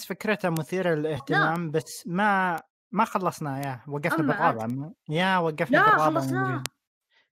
فكرته مثيره للاهتمام لا. بس ما ما خلصناه يا وقفنا بالرابع يا وقفنا بالرابع خلصناه